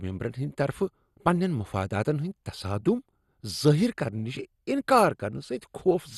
ممبرن ہٕنٛد طرفہٕ پننین مفاداتن ہٕنٛدۍ تصادم ظاہر کرنہٕ نشہ انکار کرنہٕ سۭتۍخوفزدہ۔